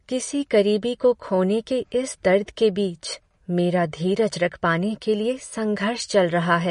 किसी करीबी को खोने के इस दर्द के बीच, मेरा धीरज रख पाने के लिए संघर्ष चल रहा